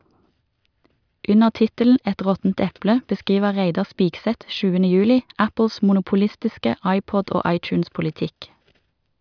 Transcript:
Under tittelen "Et råttent eple" beskriver Reidar Spigseth 7. juli Apples monopolistiske iPod- og iTunes-politikk.